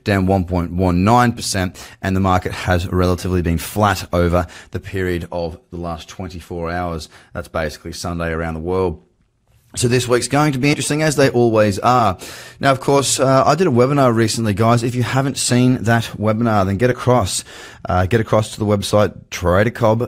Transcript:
down 1.19%. And the market has relatively been flat over the period of the last 24 hours. That's basically Sunday around the world. So this week's going to be interesting, as they always are. Now, of course, uh, I did a webinar recently, guys. If you haven't seen that webinar, then get across, uh, get across to the website